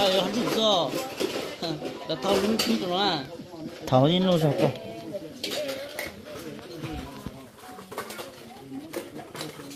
qua rồi hắn chủ rồi là thao lưng chung của nó à thao lên luôn rồi coi